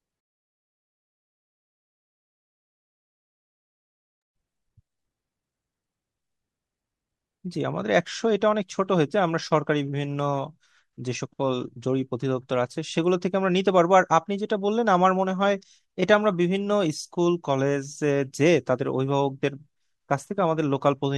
জি আমাদের একশো এটা অনেক ছোট হয়েছে আমরা সরকারি বিভিন্ন যে সকল জরুরি অধিদপ্তর আছে সেগুলো থেকে আমরা নিতে পারবো আর আপনি যেটা বললেন আমার মনে হয় এটা আমরা বিভিন্ন স্কুল কলেজে যে তাদের অভিভাবকদের কাছ থেকে আমাদের লোকাল